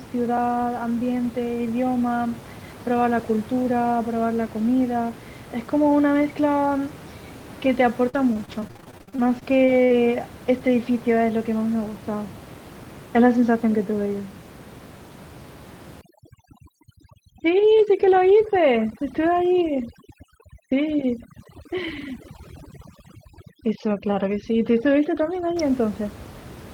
ciudad, ambiente, idioma, probar la cultura, probar la comida, es como una mezcla que te aporta mucho, más que este edificio es lo que más me ha gustado. Es la sensación que tuve yo. Sí, sí que lo hice, estuve allí, sí. Eso, claro que sí. ¿Tú estuviste también allí entonces?